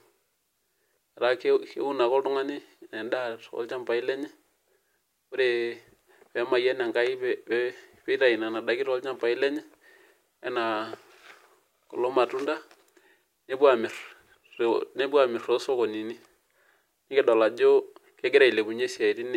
ataa keun ake oltungani endaa ore pemayian enkai pitau endaa tolchambai lenye anaa kulo matunda nepuo amit tosokoni nikidol ajo kegira ailepunye